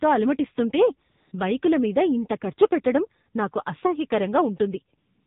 అలమటిస్తుంటే, బైకుల మీద ఇంత ఖర్చుపెట్టడం నాకు అసహ్యకరంగా ఉంటుంది.